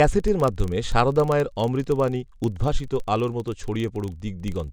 ক্যাসেটের মাধ্যমে সারদামায়ের অমৃতবাণী, উদ্ভাসিত আলোর মতো ছড়িয়ে পডুক দিকদিগন্তে